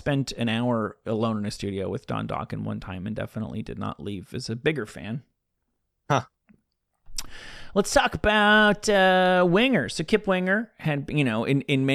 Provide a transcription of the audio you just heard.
spent an hour alone in a studio with Don Dokken one time, and definitely did not leave as a bigger fan. Huh. Let's talk about uh, Winger. So Kip Winger had, you know, in, in